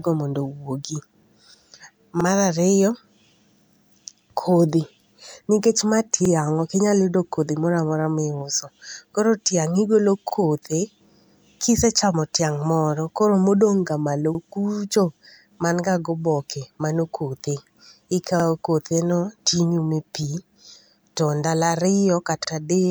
mondo owuogi. Mar ariyo kodhi, nikech ma tiang' okinyal yudo kodhi moramora miuso. Koro tiang' igolo kothe kisechamo tiang' moro, koro modong' ga malo kucho man ga goboke mano kothe. Ikao kotheno tinyumo e pii, to ndalo ariyo kata adek